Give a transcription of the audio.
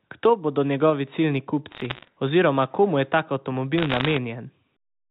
Kdo bodo njegovi ciljni kupci oziroma komu je tak avtomobil namenjen?